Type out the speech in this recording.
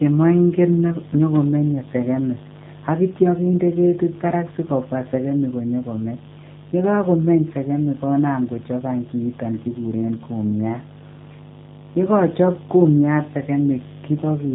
moinget nenyokomenye segemik ak kitya kinde ketit barak sikobwa segemik konyokomech. Yekomeny segemik konam kochob any kiiton kiguren kumiat. Yekachop kumiat segemik kibakinem